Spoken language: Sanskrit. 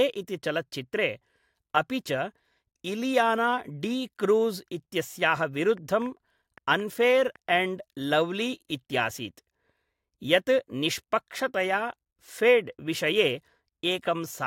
इति चलच्चित्रे, अपि च इलियाना डी 'क्रूज् इत्यस्याः विरुद्धम् अन्फेयर् एण्ड् लव्ली इत्यासीत्, यत् निष्पक्षतया फेड् विषये एकं